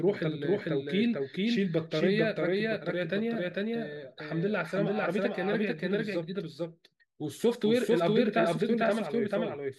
انت بتروح التوكيل شيل بطاريه ركب بطاريه تانية آه، الحمد لله على السلامه عربيتك كانها راجعه جديده بالظبط والسوفت وير الابديت بتاع السوفت وير بيتعمل على الواي